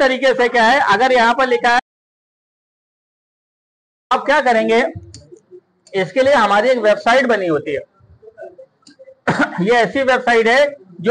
तरीके से क्या है अगर यहाँ पर लिखा है आप क्या करेंगे इसके लिए हमारी एक वेबसाइट बनी होती है ये ऐसी वेबसाइट है